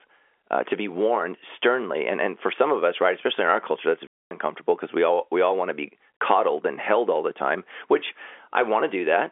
uh, to be warned sternly and and for some of us right especially in our culture that's uncomfortable because we all we all want to be coddled and held all the time which i want to do that